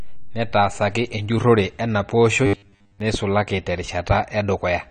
Netaasaki enjurrore ena pooshoi neisulaki terishata edukuya.